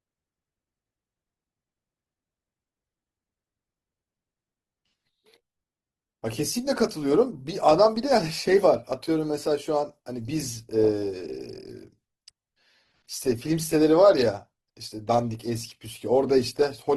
Ha, kesinlikle katılıyorum. Bir adam bir de yani şey var. Atıyorum mesela şu an hani biz eee, işte film siteleri var ya işte dandik eski püskü orada işte